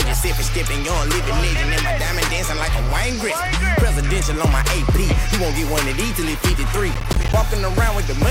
just sipping, skipping, young living, living, and my diamond dancing like a Wayne grip. Presidential on my AP. You won't get one of these till it's 53. Walking around with the